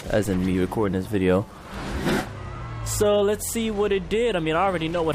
as in me recording this video. So let's see what it did, I mean I already know what